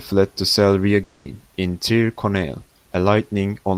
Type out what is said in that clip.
fled to Cell Riagain in Tir Conaill, alighting on